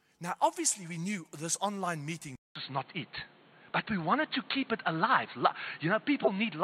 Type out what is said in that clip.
Now, obviously, we knew this online meeting, this is not it. But we wanted to keep it alive. You know, people need